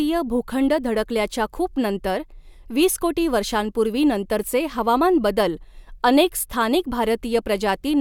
भूखंड धडकल्याच्या खूप नंतर, वीस कोटी वर्षांपूर्वी नंतरचे हवामान बदल अनेक स्थानिक भारतीय प्रजाती